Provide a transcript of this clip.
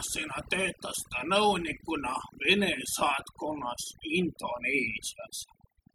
Viimasena töötas ta nõunikuna Vene saatkonnas Indoneesias.